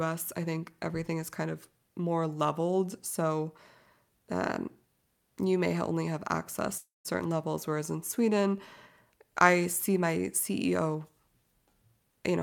US, I think everything is kind of more leveled. So um, you may only have access certain levels. Whereas in Sweden, I see my CEO, you